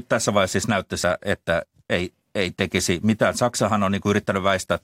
tässä vaiheessa siis näyttäisi, että, että ei, ei tekisi mitään. Saksahan on niin kuin yrittänyt väistää